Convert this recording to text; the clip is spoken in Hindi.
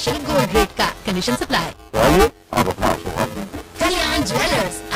स्पेशल गोल्ड रेट का कंडीशन सप्लाई तो आइए आप अपना आशीर्वाद दीजिए कल्याण ज्वेलर्स